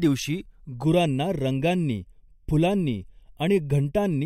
दिवशी गुरांना रंगांनी, फुलांनी आणि घंटांनी